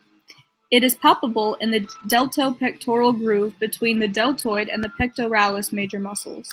It is palpable in the deltopectoral groove between the deltoid and pectoralis major muscles.